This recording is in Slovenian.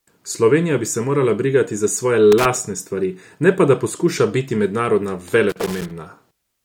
Slovenija bi se morala brigati za svoje lastne stvari, ne pa da poskuša biti mednarodno velepomembna.